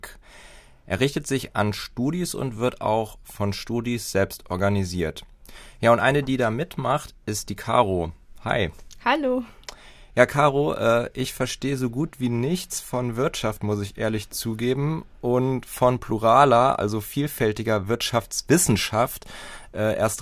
Er richtet sich an Studis und wird auch von Studis selbst organisiert. Ja, und eine, die da mitmacht, ist die Caro. Hi. Hallo. Ja, Caro, äh, ich verstehe so gut wie nichts von Wirtschaft, muss ich ehrlich zugeben, und von pluraler, also vielfältiger Wirtschaftswissenschaft äh, erst